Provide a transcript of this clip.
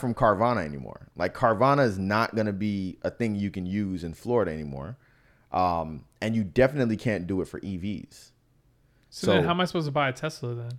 from Carvana anymore. Like Carvana is not going to be a thing you can use in Florida anymore. Um, and you definitely can't do it for EVs. So, so then how am I supposed to buy a Tesla then?